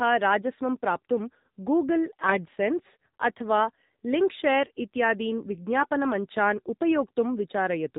राजस्वं प्राप्तुं, Google AdSense अथवा LinkShare इत्यादीन् विज्ञापनमञ्चान् उपयोक्तुं विचारयतु।